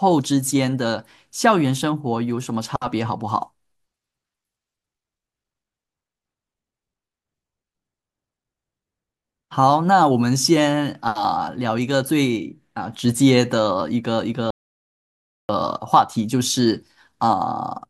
后之间的校园生活有什么差别，好不好？好，那我们先啊、聊一个最啊、直接的一个一个个话题，就是啊、